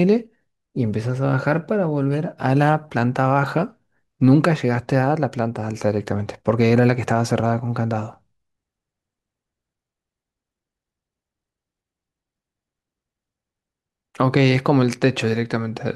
ponele, y empezás a bajar para volver a la planta baja. Nunca llegaste a la planta alta directamente, porque era la que estaba cerrada con candado. Ok, es como el techo directamente.